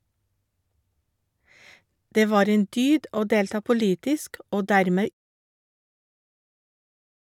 Det var en dyd å delta politisk å dermed yte sin skjerv.